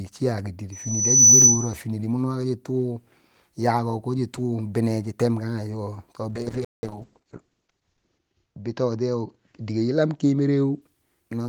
chiya kidir feneri chin weri wi, fineri mu huwa kichi to yako ko chi to bine to binne chi tem kanye chi ko to be feu dike yilan kemereu, no